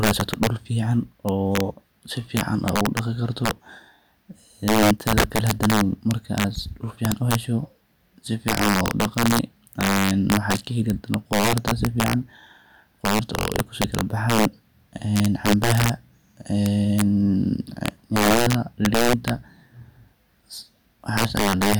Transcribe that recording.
uraasato dhul ficaan oo si fican ogu dhaqi karto in teda kale hadana marka ad dhul fican uhesho si fican wad udhaqani een waxa kaheli qudar si fican, qudarta oo ay usi kala baxaan een cambaha, een nyaanyada linta waxaas aya laga